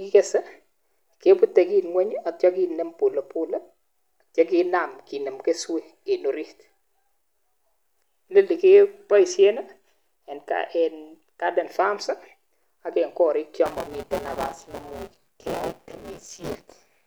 nekikese, kebute ki ngwny akinem polepole akiKinam kenem keswek en orit Noni kebaishen en garden farms AK en korik chemamii nafas chemamii Nebo temisiet